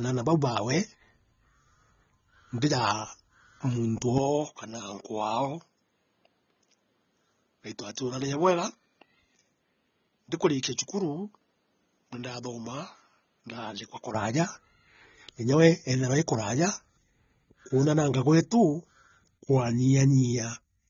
na aana bau baawe, ndija muuntu woo, kana ankoo wao na itwaturanagia bweega. Ndikurikia cukuru ndaathoma, ndaandikwa kuraaja, inya we eethirwa ee kuraaja, kwonananga gweetu, kwanyianyia